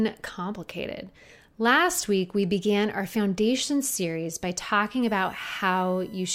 complicated. Last week, we began our foundation series by talking about how you